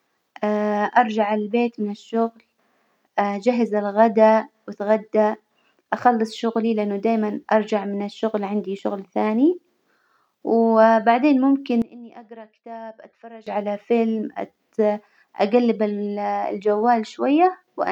أرجع البيت من الشغل أجهز الغدا وأتغدى، أخلص شغلي لإنه دايما أرجع من الشغل عندي شغل ثاني، وبعدين ممكن إني أجرا كتاب، أتفرج على فيلم، أت- أجلب الجوال شوية